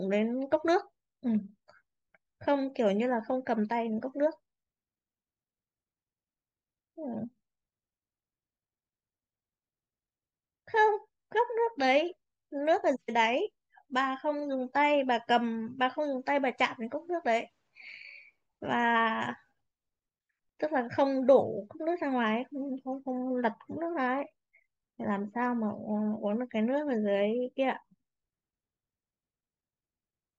đến cốc nước. Ừ. Không kiểu như là không cầm tay đến cốc nước. Ừ. không cốc nước đấy nước ở dưới đáy bà không dùng tay bà cầm bà không dùng tay bà chạm đến cốc nước đấy và tức là không đổ cốc nước ra ngoài ấy, không không, không lật cốc nước ra ấy Thì làm sao mà u- uống được cái nước ở dưới kia ạ?